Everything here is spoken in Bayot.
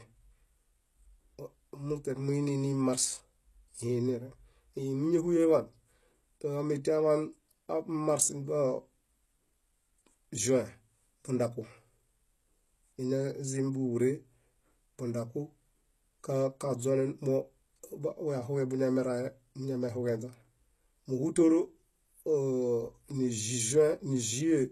muśe numuininimars, ihinireŋ. Íhimiñahuyeḃaan, teomitiaḃaan mars boo ĵuẽ, bundaku. Íi nézinibuḃuree bundaku kaźonen mobiḃahuġen buñamerae muñamehuġenźa. Móhutoro, áa- niĵuẽ, níĵuye,